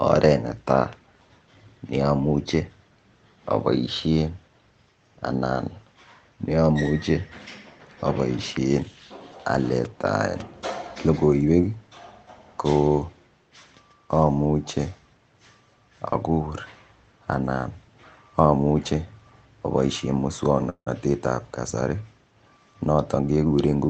oret netai neamuche aboishe anan neamuchen aboishe aletaen lokoiwek ko amuche akur anan amuche aboishe muswongnotet ap kasari noton kekure